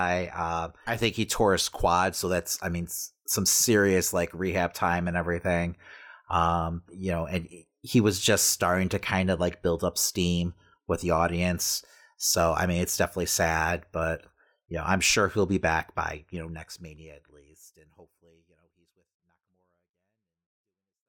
guy. Uh, I think he tore his quad. So that's, I mean, some serious like rehab time and everything. Um, you know, and he was just starting to kind of like build up steam with the audience. So, I mean, it's definitely sad, but you know, I'm sure he'll be back by, you know, next Mania at least. And hopefully, you know, he's with Nakamura again and doing his